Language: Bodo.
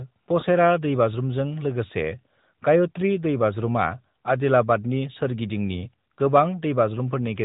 पचेरा दैबाज्रुमजों लोगोसे गायत्री दैबाज्रुमा आदिलाबादनि सोरगिदिंनि गोबां दैबाज्रुमफोरनि